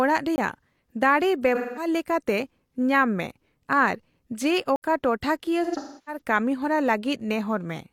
ᱚᱲᱟᱜ ᱨᱮᱭᱟᱜ ᱫᱟᱲᱮ ᱵᱮᱵᱦᱟᱨ ᱞᱮᱠᱟᱛᱮ ᱧᱟᱢ ᱢᱮ ᱟᱨ ᱡᱮ ᱚᱠᱟ ᱴᱚᱴᱷᱟᱠᱤᱭᱟᱹ ᱥᱚᱨᱠᱟᱨ ᱠᱟᱹᱢᱤᱦᱚᱨᱟ ᱞᱟᱹᱜᱤᱫ ᱱᱮᱦᱚᱨ ᱢᱮ᱾